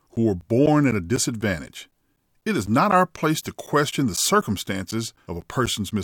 who were born at a disadvantage. It is not our place to question the circumstances of a person's